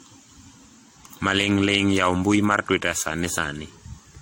maling'ling yaw mbui mar twita sani sani